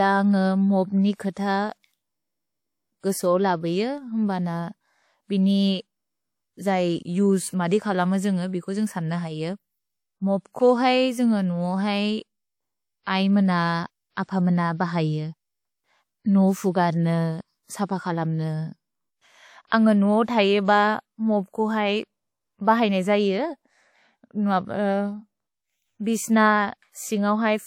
न्ग मोब् नि कत ग्सो लबि ये, हुम्ब न बिनि जै युस् मदि कलम जुन्ग, बिको जुन्ग् सन है ये। मोब् को है, जुन्ग नुअ है, ऐ मन, अप मन ब है ये। नुअ फुगत्ने, सप कलम्ने। अन्ग नुअ थैये ब, मोब् को है, ब है नै जै ये। नुअ बिस्न, सिन्गौ है